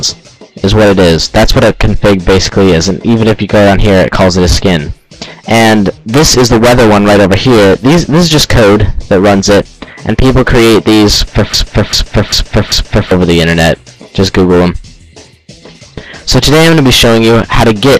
is what it is. That's what a config basically is, and even if you go down here, it calls it a skin. And this is the weather one right over here. These This is just code that runs it, and people create these for over the internet. Just Google them. So today I'm going to be showing you how to get